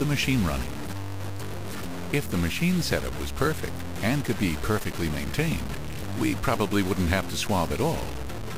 machine running. If the machine setup was perfect and could be perfectly maintained, we probably wouldn't have to swab at all.